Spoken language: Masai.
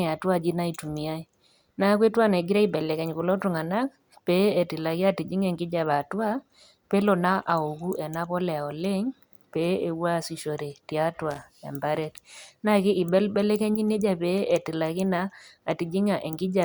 e atuai naitumiai. Neaku etiu anaa egira aibelekeny kulo tund'ana pee etilaki atijing'a enkijape atua pelo naa aoku ena polea oleng pee ewoi aasishore tiatua embaret. Naa eibelibelekenyi neija petilaki naa atijing'a enkijape